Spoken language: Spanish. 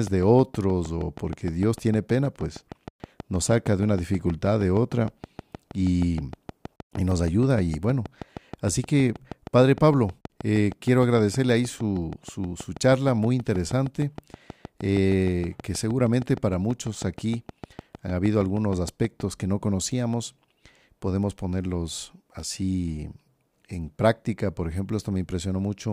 de otros o porque Dios tiene pena, pues, nos saca de una dificultad de otra y nos ayuda. Y bueno, Así que, Padre Pablo, eh, quiero agradecerle ahí su, su, charla muy interesante, eh, que seguramente para muchos aquí han habido algunos aspectos que no conocíamos, podemos ponerlos así en práctica. Por ejemplo, esto me impresionó mucho